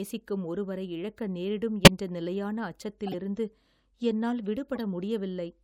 நேசிக்கும் ஒருவரை இழக்க நேரிடும் என்ற நிலையான அச்சத்திலிருந்து என்னால் விடுபட முடியவில்லை